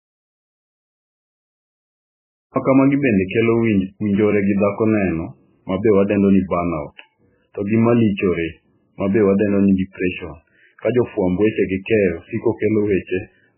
makamagi be kelo wii njore gi dhako neno ma wadendo ni burnout togi malochore mabe wadendo ni depression ka jofuambo gi keyo siko kelo weche